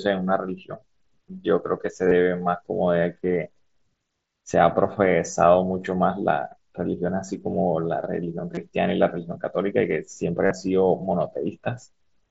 en una religión, yo creo que se debe más como de que se ha profesado mucho más la religión, así como la religión cristiana y la religión católica, y que siempre han sido monoteístas.